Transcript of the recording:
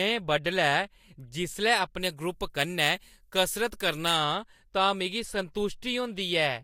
में बडलै जिसलै अपने ग्रुप कन्नै कसरत करना आं तां मिगी संतुश्टी होंदाी ऐ।